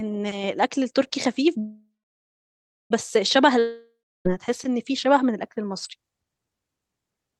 آه، الاكل التركي خفيف بس شبه يعني هتحس ان في شبه من الاكل المصري